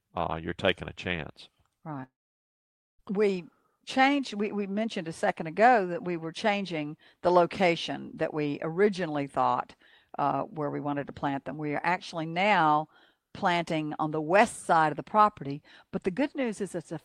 uh, you're taking a chance. Right. we changed, we, we mentioned a second ago that we were changing the location that we originally thought uh, where we wanted to plant them. We are actually now planting on the west side of the property, but the good news is it's a